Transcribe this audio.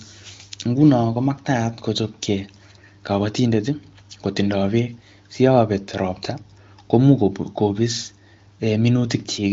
Nguno komakataat kochopkey kabatindet, kotindoi beek. Siyakabet ropta, komuch kopi-kopis um minutik chik,